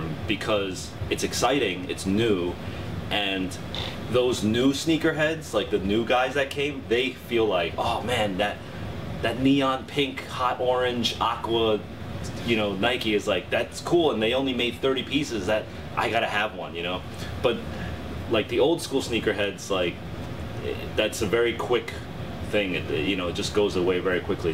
because it's exciting, it's new, and those new sneakerheads, like the new guys that came, they feel like, oh man, that that neon pink, hot orange, aqua, you know, Nike is like, that's cool, and they only made 30 pieces. That I gotta have one, you know. But like the old school sneakerheads, like that's a very quick thing. It, you know, it just goes away very quickly.